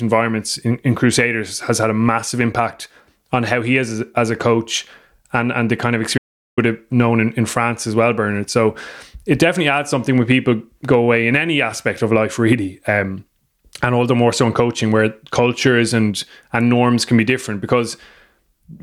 environments in, in Crusaders, has had a massive impact on how he is as, as, a coach and, and the kind of experiences would have known in, in France as well, Bernard. So it definitely adds something when people go away in any aspect of life, really. Um, and all the more so in coaching, where cultures and, and norms can be different because –